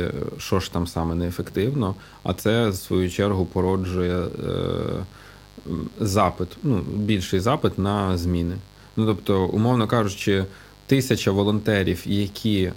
що ж там саме неефективно, а це в свою чергу породжує е, запит, ну, більший запит на зміни. Ну тобто, умовно кажучи, тисяча волонтерів, які